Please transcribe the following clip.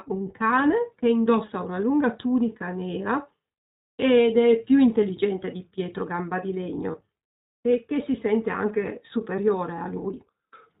un cane che indossa una lunga tunica nera ed è più intelligente di Pietro Gamba di Legno e che si sente anche superiore a lui.